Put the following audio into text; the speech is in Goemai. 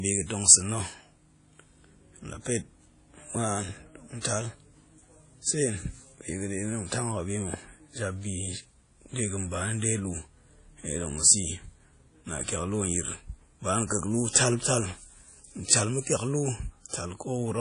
bi ga̱ tong sa̱ na̱ la pet muan tal sen, bi ga̱ ɗe na̱ tong tang hok a bima̱? A bi ga̱ tong bana̱. na̱ ni luu ɗe tung ma̱ sa̱i, hen ba kek luu tal tal, hen tal ma̱ pa̱p luu ko wuro